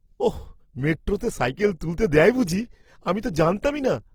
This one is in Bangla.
ওহ! মেট্রোতে সাইকেল তুলতে দেয় বুঝি। আমি তো জানতামই না।